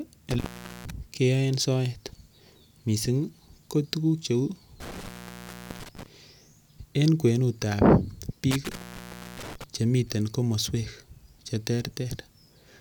keyoen soet mising ko tuguk cheu en kwenut ab biik chemiten komoswek che terter.